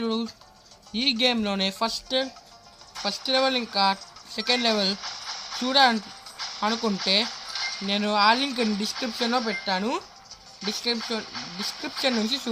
మీరు ఈ గేమ్లోనే ఫస్ట్ ఫస్ట్ లెవెల్ ఇంకా సెకండ్ లెవెల్ చూడ అనుకుంటే నేను ఆ లింక్ డిస్క్రిప్షన్లో పెట్టాను డిస్క్రిప్షన్ డిస్క్రిప్షన్ నుంచి